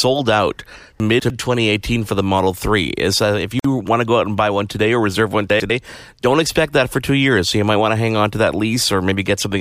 sold out to mid 2018 for the Model 3. Is uh, if you want to go out and buy one today or reserve one today, don't expect that for two years. So you might want to hang on to that lease or maybe get something